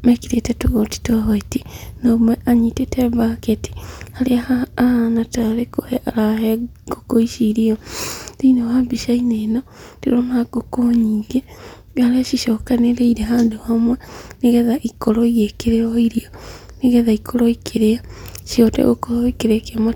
mekĩrĩte tũgoti twa hwaiti, na ũmwe anyitĩte mbaketi, harĩa ahana tarĩ kũhe arahe ngũkũ ici irio. Thĩinĩ wa mbica-inĩ ĩno, ndĩrona ngũkũ nyingĩ, harĩa cicokanĩrĩire handũ hamwe, nĩgetha ikorwo igĩkĩrĩrwo irio, nĩgetha ikorwo ikĩrĩa, cihote gũkorwo ikĩrekia